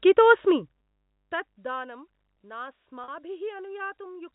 चकितोऽस्मि! तत् दानं नास्माभिः अनुयातुं